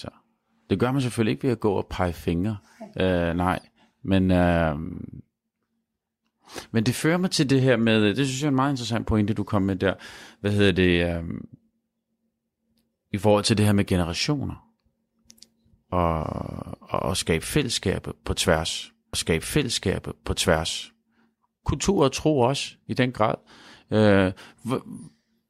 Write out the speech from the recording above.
sig? Det gør man selvfølgelig ikke ved at gå og pege fingre. Okay. Øh, nej, men... Øh, men det fører mig til det her med, det synes jeg er en meget interessant pointe, du kom med der, hvad hedder det, øh, i forhold til det her med generationer, og, og at skabe fællesskab på tværs. Kultur og tro også, i den grad. Øh,